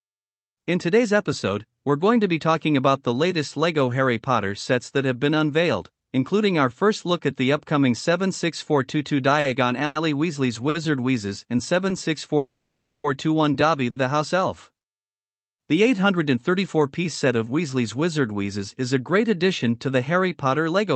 In today's episode, we're going to be talking about the latest LEGO Harry Potter sets that have been unveiled, including our first look at the upcoming 76422 Diagon Alley Weasley's Wizard Wheezes and 76421 Dobby the House Elf. The 834 piece set of Weasley's Wizard Wheezes is a great addition to the Harry Potter LEGO